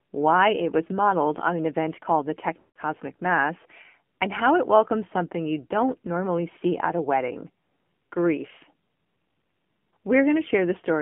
why it was modeled on an event called the Technocosmic Mass, and how it welcomes something you don't normally see at a wedding grief. We're going to share the story